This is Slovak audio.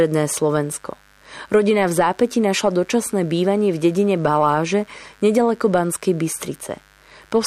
stredné Slovensko. Rodina v zápäti našla dočasné bývanie v dedine Baláže, nedaleko Banskej Bystrice.